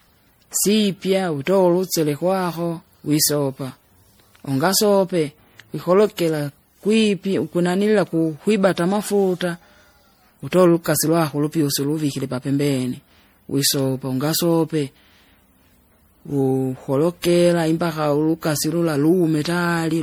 siipya utowo ulusele kwako, wisopa, ungasope, wikolokira kwipyu kunalila ku- kwibata amafuta, utole ulukasi lwako lupyusu luvikire papembeni, wisopa ungasope, wukolokera imbaka ulukasi lula lume tayari